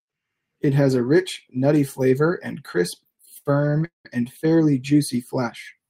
It has a rich, nutty flavour and crisp, firm and fairly juicy flesh.